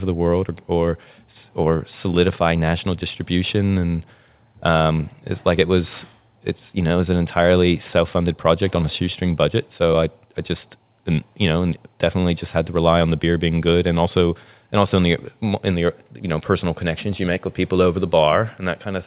the world or or, or solidify national distribution. And um, it's like it was, it's you know, it was an entirely self-funded project on a shoestring budget. So I I just and you know and definitely just had to rely on the beer being good and also and also in the in the you know personal connections you make with people over the bar and that kind of